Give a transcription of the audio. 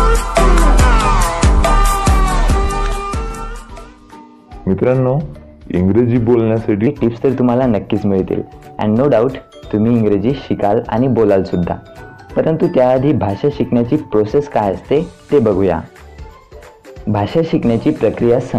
मित्रांनो इंग्रजी बोलण्यासाठी टिप्स तर तुम्हाला नक्कीच मिळतील अँड नो डाऊट तुम्ही इंग्रजी शिकाल आणि बोलालसुद्धा परंतु त्याआधी भाषा शिकण्याची प्रोसेस काय असते ते बघूया भाषा शिकण्याची प्रक्रिया